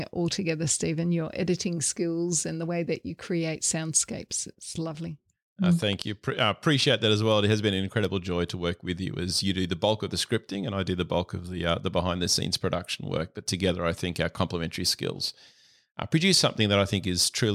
it all together, Stephen, your editing skills and the way that you create soundscapes. It's lovely. Uh, thank you. Pre- uh, appreciate that as well. It has been an incredible joy to work with you as you do the bulk of the scripting and I do the bulk of the uh, the behind the scenes production work. But together, I think our complementary skills uh, produce something that I think is truly